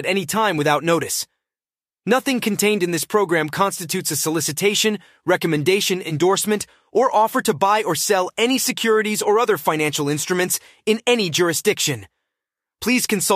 any time without notice. Nothing contained in this program constitutes a solicitation, recommendation, endorsement, or offer to buy or sell any securities or other financial instruments in any jurisdiction. Please consult